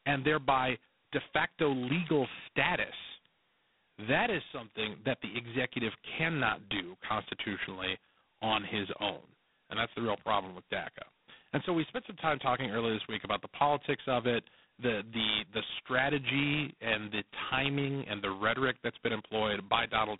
and thereby de facto legal status. That is something that the executive cannot do constitutionally on his own. And that's the real problem with DACA. And so we spent some time talking earlier this week about the politics of it, the the the strategy and the timing and the rhetoric that's been employed by Donald